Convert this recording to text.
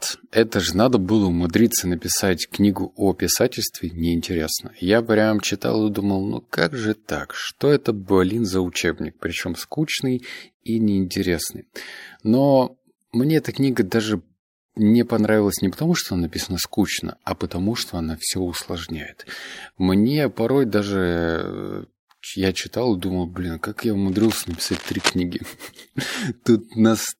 это же надо было умудриться написать книгу о писательстве неинтересно. Я прям читал и думал, ну как же так, что это, блин, за учебник, причем скучный и неинтересный. Но мне эта книга даже не понравилась не потому, что она написана скучно, а потому, что она все усложняет. Мне порой даже э, я читал и думал, блин, а как я умудрился написать три книги. Тут